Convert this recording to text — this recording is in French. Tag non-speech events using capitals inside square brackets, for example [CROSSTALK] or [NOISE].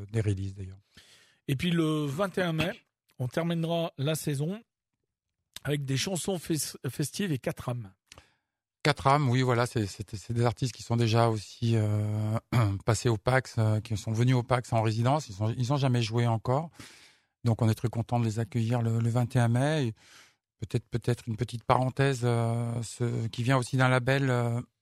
des releases d'ailleurs. Et puis le 21 mai, on terminera la saison avec des chansons festives et quatre âmes. Quatre âmes, oui, voilà, c'est des artistes qui sont déjà aussi euh, [CLEARS THROAT] passés au PAX, qui sont venus au PAX en résidence. Ils n'ont ils ont jamais joué encore. Donc on est très content de les accueillir le, 21 mai peut-être peut-être une petite parenthèse euh, ce, qui vient aussi d'un label euh, [CLEARS THROAT]